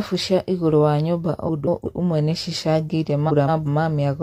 Irabu cia igũru wa nyũmba o ũndũ ũmwe nicicangĩire mambũra ma mĩago